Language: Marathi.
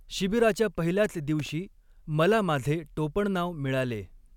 शिबिराच्या पहिल्याच दिवशी मला माझे टोपणनाव मिळाले.